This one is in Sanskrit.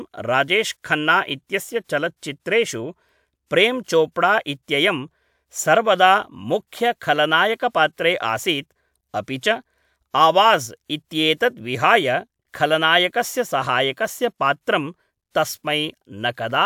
राजेश खन्ना इत्यस्य चलच्चित्रेषु प्रेमचोपड़ा इत्ययं सर्वदा मुख्यखलनायकपात्रे आसीत्, अपि च आवाज इत्येतद् विहाय खलनायकस्य सहायकस्य पात्रं तस्मै न कदापि